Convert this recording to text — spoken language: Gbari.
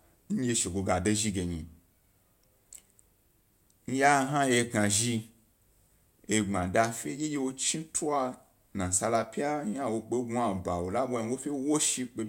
nye shago ga dezhi ge yna, ndye yna hna yeknashi gbmda efa ndye wo chi tu, nasara pya ynawo kpe bi gbma ba wo la bwa wyego wosh kpe